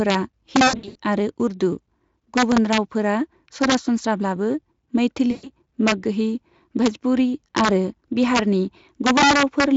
हिन्दी आरो उर्दू, गुबुन रावफोरा सरासनस्राब्लाबो मैथिली, मगही, भ'जपुरी आरो बिहारनि गुबुन रावफोर